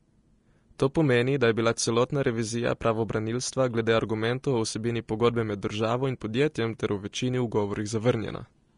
To pomeni, da je bila celotna revizija pravobranilstva glede argumentov o vsebini pogodbe med državo in podjetjem ter v večini ugovorih zavrnjena.